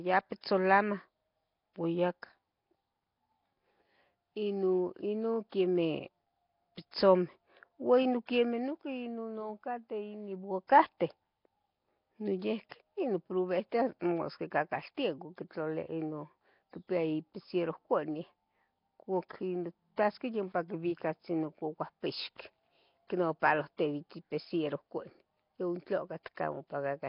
yah pitzolamah buyacah. ino ino quemeh pitzomeh ua quemeh inoqueh inononcateh inobucahteh noyeque inoprobehteh masquicacaltia coquitlali inon quipia ipiserohconeh cuacquitasqueh yompa cubicatzinon inon cocuahpixqueh icnapalohtibitz ipiserohconeh youtlacat ompa